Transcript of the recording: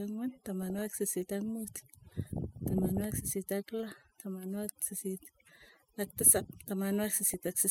angwany, tamanwagik sisi ak muut, tamanwagik sisit ak loo, tamanwagik sisit ak tisap, tamanwagik sisit ak